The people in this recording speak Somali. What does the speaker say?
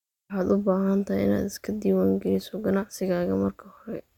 Waxaad u baahan tahay inaad iska diiwaan geliso ganacsigaaga marka hore.